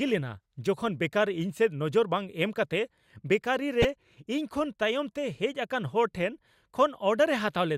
ᱞᱮᱱᱟ ᱡᱚᱠᱷᱚᱱ ᱵᱮᱠᱟᱨ ᱤᱧᱥᱮᱫ ᱱᱚᱡᱚᱨ ᱵᱟᱝ ᱮᱢ ᱠᱟᱛᱮ ᱵᱮᱠᱟᱨᱤ ᱨᱮ ᱤᱧᱠᱷᱚᱱ ᱛᱟᱭᱚᱢᱛᱮ ᱦᱮᱡ ᱟᱠᱟᱱ ᱦᱚᱲ ᱴᱷᱮᱱ ᱠᱷᱚᱱ ᱚᱨᱰᱟᱨ ᱮ ᱦᱟᱛᱟᱣ